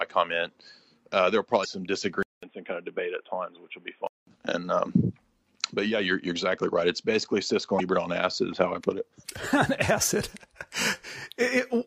comment. Uh, there'll probably some disagreements and kind of debate at times, which will be fun. And um, but yeah, you're, you're exactly right. It's basically Siskel Ebert on acid, is how I put it. on acid. It,